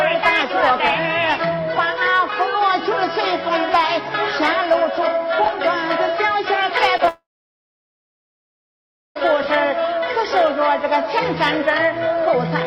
前三针后三